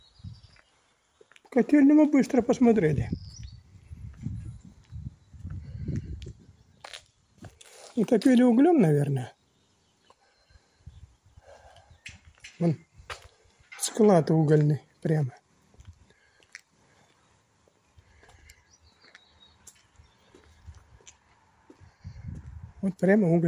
Котельню ну, мы быстро посмотрели. И топили углем, наверное. Вон склад угольный прямо. Вот прямо угольный